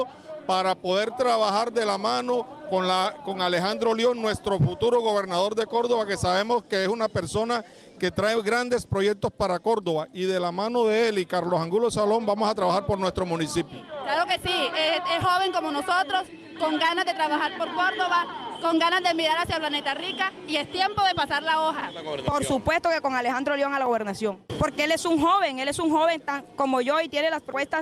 para poder trabajar de la mano con, la, con Alejandro León, nuestro futuro gobernador de Córdoba, que sabemos que es una persona que trae grandes proyectos para Córdoba y de la mano de él y Carlos Angulo Salón vamos a trabajar por nuestro municipio. Claro que sí, es joven como nosotros, con ganas de trabajar por Córdoba con ganas de mirar hacia Planeta Rica y es tiempo de pasar la hoja. Por supuesto que con Alejandro León a la gobernación, porque él es un joven, él es un joven tan como yo y tiene las propuestas